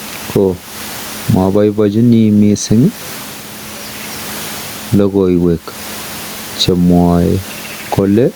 ko mabaibaijini missing logoiywek che mwae kole